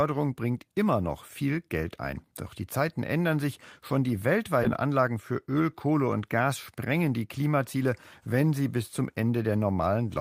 Förderung bringt immer noch viel Geld ein. Doch die Zeiten ändern sich, schon die weltweit Anlagen für Öl, Kohle und Gas sprengen die Klimaziele, wenn sie bis zum Ende der normalen